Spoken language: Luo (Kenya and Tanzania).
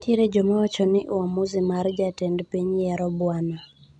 Nitiere jomawacho ni uamuzi mar jatend piny yiero Bwana.